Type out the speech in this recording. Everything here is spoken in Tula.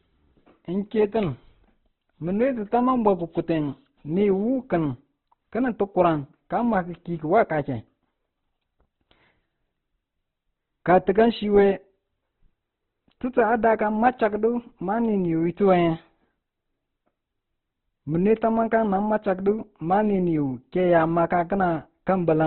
ng ke tin me nwe ti tamang bwaku kuten niwu kin kinin tukurang ka ma ti kiku wa kake ka tikanchi we tittu a dakan ma chakkdu ma ninintuwe, mi ne tamangang yinan ma chakkudu ma ni niwu ke a ya a makanin a kan balan